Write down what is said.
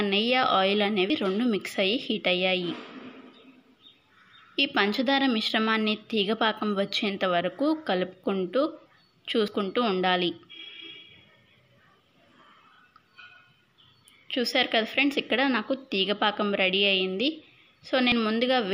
నెయ్యి ఆయిల్ అనేవి రెండు మిక్స్ అయ్యి హీట్ అయ్యాయి ఈ పంచదార మిశ్రమాన్ని తీగపాకం వచ్చేంత వరకు కలుపుకుంటూ చూసుకుంటూ ఉండాలి చూసారు కదా ఫ్రెండ్స్ ఇక్కడ నాకు తీగపాకం రెడీ అయ్యింది సో నేను ముందుగా